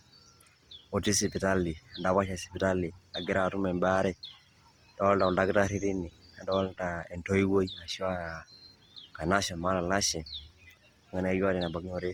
otii sipitali endapash e sipitali egira atum embaare adoolta aldakitarri tine, nadoolta entoiwoi ashu a enkanashe anaa olalashe mayiolo anaa keeta enebaikinore.